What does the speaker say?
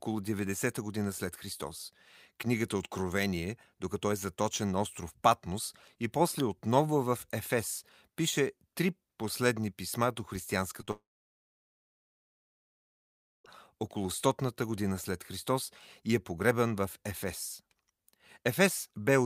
около 90-та година след Христос. Книгата Откровение, докато е заточен на остров Патмос и после отново в Ефес, пише три последни писма до християнската около стотната година след Христос и е погребан в Ефес. Ефес бе